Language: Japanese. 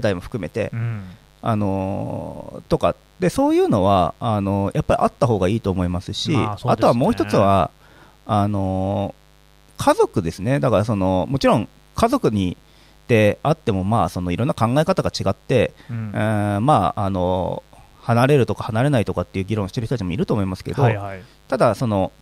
代も含めて、うん、あのとかでそういうのはあのやっぱりあった方がいいと思いますし、まあすね、あとはもう一つはあの家族ですねだからそのもちろん家族にであってもまあそのいろんな考え方が違って、うん、えー、まああの離れるとか離れないとかっていう議論をしてる人たちもいると思いますけど、はいはい、ただその、